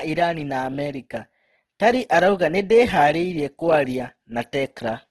Irani na Amerika: Tari arauga 'nindiharĩirie kũaria' na Tecra